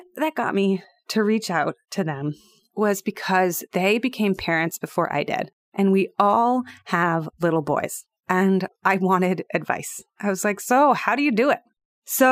that got me to reach out to them was because they became parents before I did. And we all have little boys. And I wanted advice. I was like, So, how do you do it?